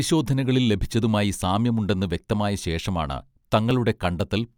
പരിശോധനകളിൽ ലഭിച്ചതുമായി സാമ്യമുണ്ടെന്ന് വ്യക്തമായ ശേഷമാണ് തങ്ങളുടെ കണ്ടെത്തൽ